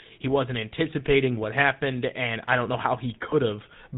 he wasn't anticipating what happened, and I don't know how he could have,